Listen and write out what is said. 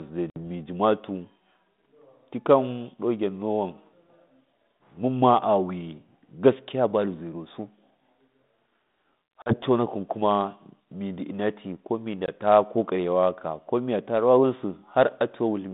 dizai mu jimatu tikan ɗo gyannowa munma wi gaskiya ba zirusa har coonakɨi kuma midu ina ti kuma mɨyate kokari rageka ko miyata rawa ghinsi harta wa